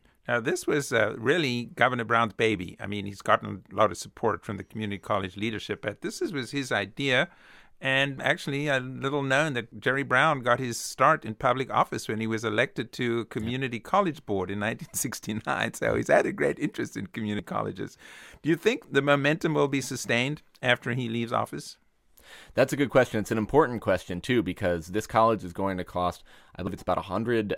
Now, this was uh, really Governor Brown's baby. I mean, he's gotten a lot of support from the community college leadership, but this was his idea. And actually, a little known that Jerry Brown got his start in public office when he was elected to community yeah. college board in 1969. So he's had a great interest in community colleges. Do you think the momentum will be sustained after he leaves office? That's a good question. It's an important question too because this college is going to cost I believe it's about $100